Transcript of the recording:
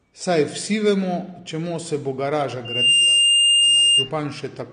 Saj vsi vemo, čemu se bo garaža gradila pa naj župan še